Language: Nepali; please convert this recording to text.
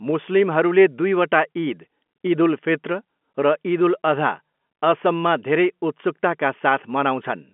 मुस्लिमहरूले दुईवटा इद, इद उल फित्र र इद उल अधा, असममा धेरै उत्सुकताका साथ मनाउँछन्।